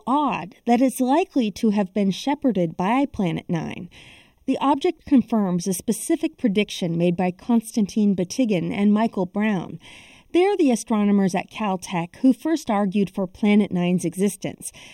odd that it's likely to have been shepherded by Planet 9. The object confirms a specific prediction made by Konstantin Batygin and Michael Brown. They're the astronomers at Caltech who first argued for Planet Nine's existence.